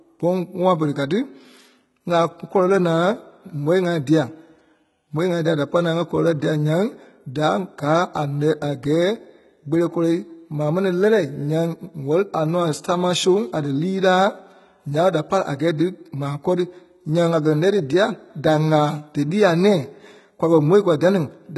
ɓɔŋ ŋuŋôi pere káa tí, kàa kɔlɔ lɛ̀ naa ɓɔ̂i-ŋai dia. ɓɔ̂i-ŋai dia da pa naa kɛ̀ kɔlɔ lɛ̂ dîa. Nyaŋ da káa a kɛɛ kpelei kɔlɔi ma mɛni lɛ́lɛɛ nyaŋ wɛli a núa támaa soŋ a dílii laa. Ya da pa a kɛɛ dí maa kɔri nyaŋ a kɛ́ lɛ̂ tt́ dîa, da káa dílii a nɛ̃ɛ kwa kɛ̀ mò kwa dia ní